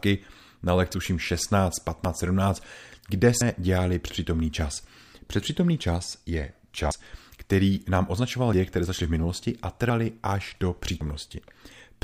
na lekci tuším 16, 15, 17, kde jsme dělali předpřítomný čas. Předpřítomný čas je čas, který nám označoval děje, které začaly v minulosti a trvaly až do přítomnosti.